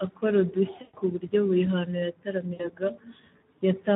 akora udushya ku buryo buri hantu yataramiraga